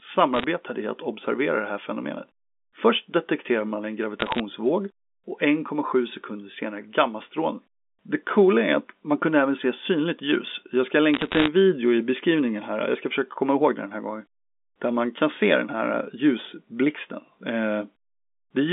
samarbetade i att observera det här fenomenet. Först detekterade man en gravitationsvåg och 1,7 sekunder senare gammastrålning. Det coola är att man kunde även se synligt ljus. Jag ska länka till en video i beskrivningen här, jag ska försöka komma ihåg den här gången. Där man kan se den här eh, ljusblixten. Eh, det